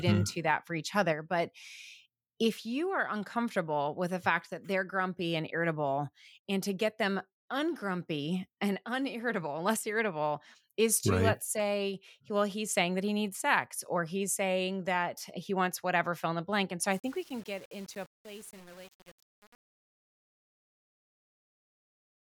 mm-hmm. into that for each other but if you are uncomfortable with the fact that they're grumpy and irritable and to get them ungrumpy and unirritable less irritable is to right. let's say well he's saying that he needs sex or he's saying that he wants whatever fill in the blank and so i think we can get into a place in relationships both ways where we are managing each other's